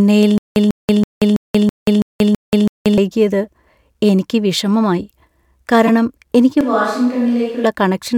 ചെന്നൈയിൽ വൈകിയത് എനിക്ക് വിഷമമായി , കാരണം എനിക്ക് വാഷിംഗ്ടണിലേക്കുള്ള കണക്ഷൻ